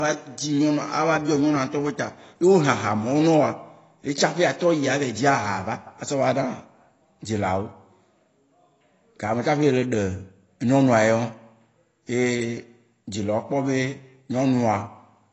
va biɔ nyɔnua ŋutɔ be ta. Ne wó hle aha mawó ne wòa, ye tsaƒe atrɔ yi avayi dzi aha va, atsɔ va na dzilawo. Gama me tsaƒe ele ɖe nyɔnua yewan. Ye dzilawo kpɔ be nyɔnua